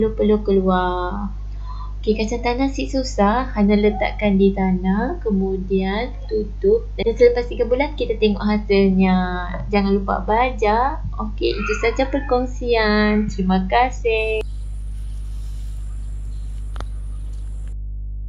peluh-peluh keluar. Okey, kacang tanah si susah, hanya letakkan di tanah, kemudian tutup dan Dan selepas 3 bulan, kita tengok hasilnya. Jangan lupa baca. Okey, itu saja perkongsian. Terima kasih.